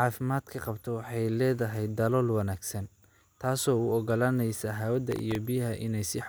caafimaadka qabta waxay leedahay dalool wanaagsan, taasoo u oggolaanaysa hawada iyo biyaha inay si